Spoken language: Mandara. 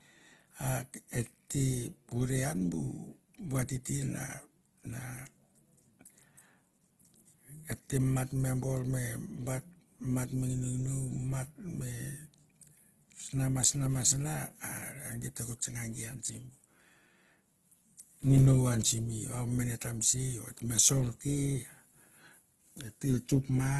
a et te pure an bu ba titir na et te mat me bor, mat me nginonginou, mat me sna ma sna ma sna are git te ko tsanga gi an simbu nginou an simi va mene ta mesei o te me sorke a et te tsop mat